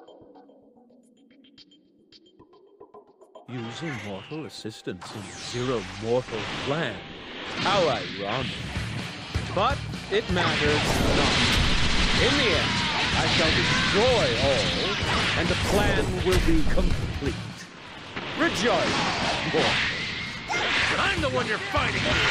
Using mortal assistance in Zero Mortal Plan. How ironic. But it matters not. In the end, I shall destroy all and the plan will be complete. Rejoice, mortals! I'm the one you're fighting here!